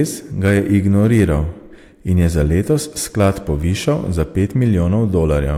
ga je ignoriral in je za letos sklad povišal za pet milijonov dolarjev.